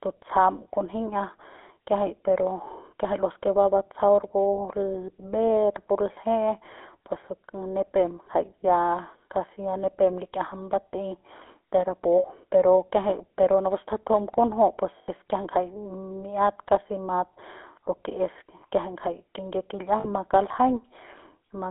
tu tsajam kunji'ia kiajay pero los que va batsajau rapu l'e rapu lje'e pus nipem jay ya casi ya nipem lik'iajam mbat'ey de rapu pero kiajay pero napu statujum kunju es kiajay ngajay mi'iat casi mat lo que es kiajay ngajay kinyie kil'iam makaljaiñ